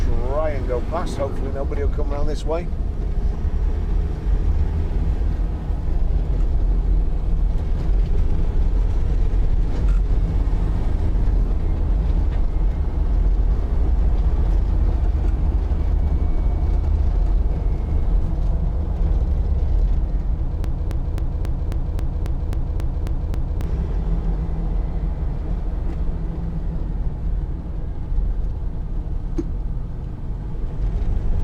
Try and go past, hopefully nobody will come around this way.